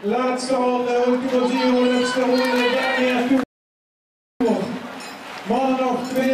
Laatste ronde, hoe de de ronde, Daniel Tour. Mannen nog